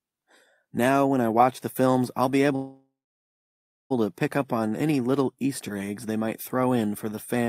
Now, when I watch the films, I'll be able to pick up on any little Easter eggs they might throw in for the fans